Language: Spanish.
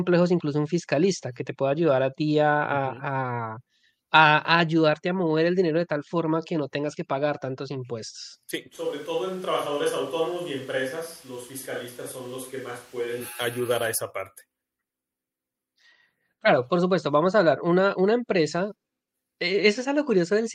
complejos, incluso un fiscalista que te pueda ayudar a ti a, ayudarte a mover el dinero de tal forma que no tengas que pagar tantos impuestos. Sí, sobre todo en trabajadores autónomos y empresas, los fiscalistas son los que más pueden ayudar a esa parte. Claro, por supuesto, vamos a hablar. Una, una empresa e-, eso es algo curioso del